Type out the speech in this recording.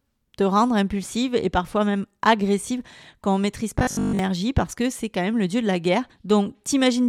te rendre impulsive et parfois même agressive quand on maîtrise pas son énergie parce que c'est quand même le dieu de la guerre. Donc t'imagines